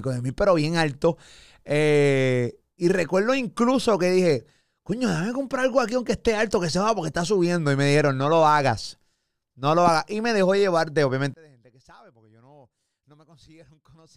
pico de mil, pero bien alto. Eh, y recuerdo incluso que dije, coño, déjame comprar algo aquí aunque esté alto, que se va porque está subiendo. Y me dijeron, no lo hagas. No lo hagas. Y me dejó llevar de, obviamente, de gente que sabe, porque yo no, no me consiguieron conocer